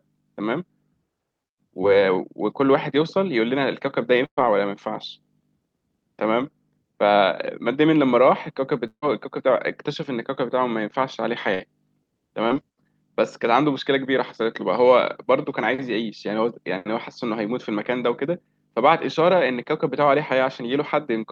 تمام و... وكل واحد يوصل يقول لنا الكوكب ده ينفع ولا ما ينفعش تمام فمات ديمن لما راح الكوكب بتاعه الكوكب بتاعه اكتشف ان الكوكب بتاعه ما ينفعش عليه حياه تمام بس كان عنده مشكله كبيره حصلت له بقى هو برضه كان عايز يعيش يعني هو يعني هو حس انه هيموت في المكان ده وكده فبعت اشاره ان الكوكب بتاعه عليه حياه عشان يجيله حد ينقذه